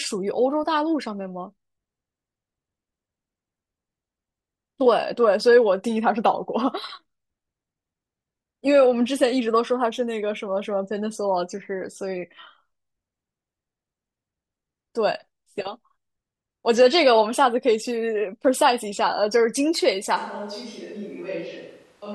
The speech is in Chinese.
属于欧洲大陆上面吗？对对，所以我定义它是岛国，因为我们之前一直都说它是那个什么什么 peninsula，就是所以对，行，我觉得这个我们下次可以去 precise 一下，呃，就是精确一下它的具体的地理位置。